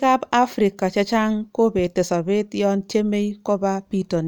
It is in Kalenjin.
kap Africa chechang kobete sobet yontyeme koba Bitonin.